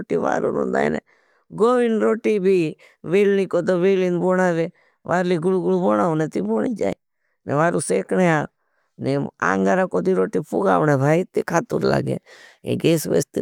रुटी वारू रुन दाए। गो ने रुटी भी विल ने कोड़ा विल ने वोना वे वारली गुरु गुरु वोना वे ती बोनी जाए। ने वारू सेखने हाँ ने आंगारा कौदी रुटी पुगावने भाई ती खातूर लागे। जैसे बैस ती